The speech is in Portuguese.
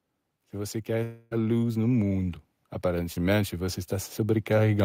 Se você quer luz no mundo, aparentemente você está se sobrecarregando,